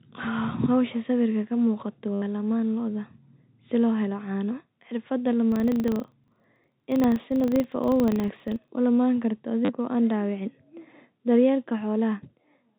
Howshan sawirka kamuuqato waa laman looda si loo helo caano ,xirfada lamanada inay si nadiif oo wanaagsan ola laman karto adigo an dhaawicin, daryelka xoolaha,